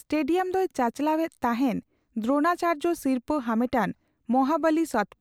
stadium ᱫᱚᱭ ᱪᱟᱪᱟᱞᱟᱣ ᱮᱫ ᱛᱟᱦᱮᱱ ᱫᱨᱳᱱᱟᱪᱟᱨᱡᱚ ᱥᱤᱨᱯᱟᱹ ᱦᱟᱢᱮᱴᱟᱱ ᱢᱚᱦᱟᱵᱟᱞᱤ ᱥᱚᱛᱯᱟᱞ